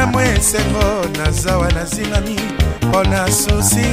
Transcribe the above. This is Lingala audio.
mwa esengo nazawa nazingami mpo na susi